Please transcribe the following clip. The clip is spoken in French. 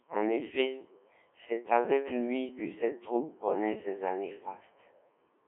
En effet, c'est avec lui que cette troupe connaît ses années fastes.